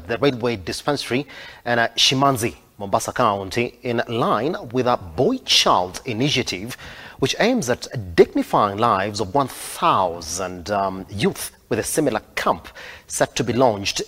at the railway dispensary in uh, Shimanzi, Mombasa County, in line with a Boy Child initiative, which aims at dignifying lives of 1,000 um, youth with a similar camp set to be launched